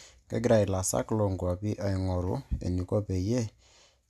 Kegira ilaisikak loo nkuapi aing'oru eniko peyie